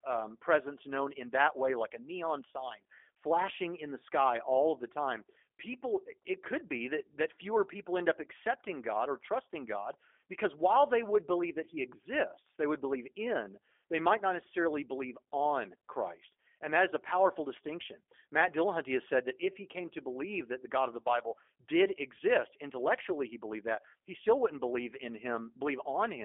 um, presence known in that way, like a neon sign flashing in the sky all of the time people it could be that that fewer people end up accepting God or trusting God because while they would believe that he exists, they would believe in, they might not necessarily believe on Christ. And that is a powerful distinction. Matt Dillahunty has said that if he came to believe that the God of the Bible did exist, intellectually he believed that, he still wouldn't believe in him, believe on